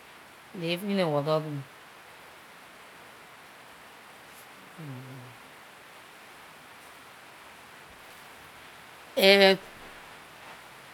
live in the water too and